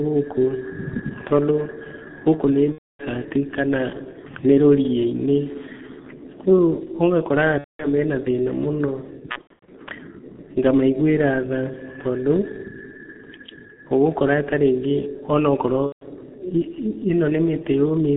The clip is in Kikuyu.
gũkũ tondũ gũkũ nĩ desert kana nĩ rũriĩ-inĩ. Rĩu ũgakora andũ marĩ na thĩna mũno. Ngamaiguĩra tha tondũ ũgũkora ta rĩngĩ ĩno nĩ mĩtĩ yũmĩte